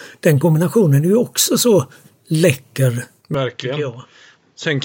Den kombinationen är ju också så läcker. Verkligen. Jag. Sen